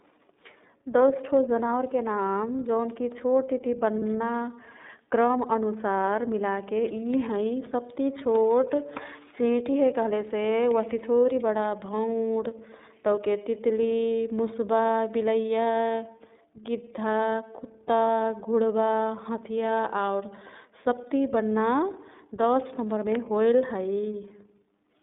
दसठो जनावर के नाम जौन् कि छोट तिती बन्ना क्रम अनुसार मिलाके ई हैं। सब्ती छोट चेंटी हैं कह्लेसे ओह्ती थोरी बडा भौंण तौके तित्ली, मुस्बा, बिलैया ,गिद्धा ,कुत्ता, घुड्बा, हथिया आउर सब्ती बन्ना दस नम्बर मे व्हेल है।